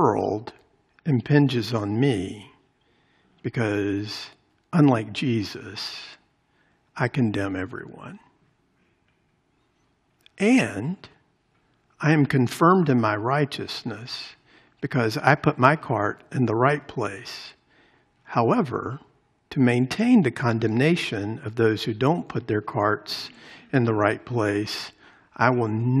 world impinges on me because, unlike Jesus, I condemn everyone. And I am confirmed in my righteousness because I put my cart in the right place. However, to maintain the condemnation of those who don't put their carts in the right place, I will